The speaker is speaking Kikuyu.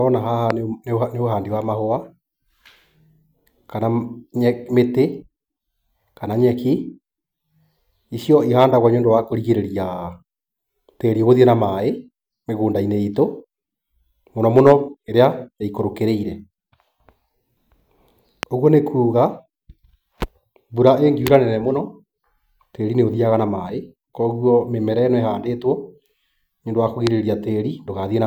ndĩrona haha nĩ ũhandi wa mahũa, kana mĩtĩ, kana nyeki, icio ihandagwo nĩ ũndũ wa kũrigĩrĩria tĩri gũthiĩ na maĩ mĩgũnda-inĩ itũ mũno mũno ĩrĩa ĩikũrũkĩrĩire. Ũguo nĩ kuga mbura ĩngiura nene mũno tĩri nĩ ũthiaga na maĩ, koguo mĩmera ĩno ĩhandĩtwo nĩ ũndũ wa kũrigĩrĩria tĩri ndũgathiĩ na